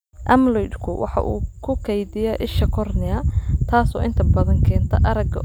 Amyloid-ku waxa uu ku kaydiyaa isha kornea, taas oo inta badan keenta aragga